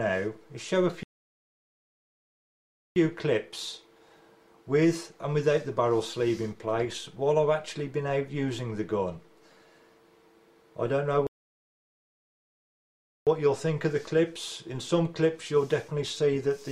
now is show a few clips with and without the barrel sleeve in place while I've actually been out using the gun. I don't know what you'll think of the clips. In some clips you'll definitely see that